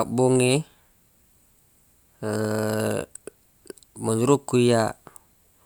makebbongnge menurukku iyyaq